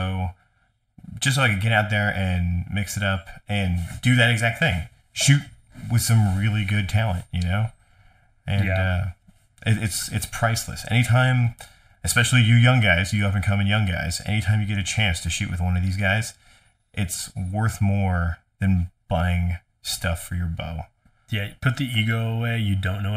so just so I could get out there and mix it up and do that exact thing. Shoot with some really good talent, you know, and yeah. uh, it, it's it's priceless. Anytime, especially you young guys, you up and coming young guys, anytime you get a chance to shoot with one of these guys, it's worth more than buying stuff for your bow. Yeah, put the ego away. You don't know